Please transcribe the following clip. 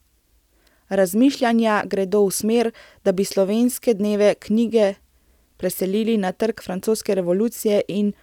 Razmišljanja gredo v smer, da bi Slovenske dneve knjige preselili na Trg francoske revolucije in